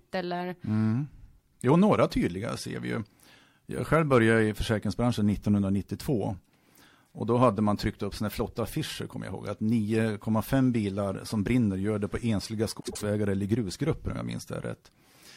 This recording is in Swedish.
Eller? Mm. Jo, några tydliga ser vi ju. Jag själv började i försäkringsbranschen 1992. Och då hade man tryckt upp sådana flotta affischer, kommer jag ihåg. Att 9,5 bilar som brinner gör det på ensliga skogsvägar eller grusgrupper, om jag minns det rätt.